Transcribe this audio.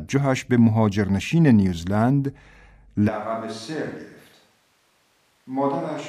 توجهش به مهاجرنشین نیوزلند لقب سر گرفت. مادرش